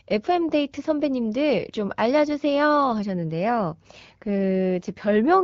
FM데이트 선배님들 좀 알려주세요 하셨는데요. 그, 제 별명이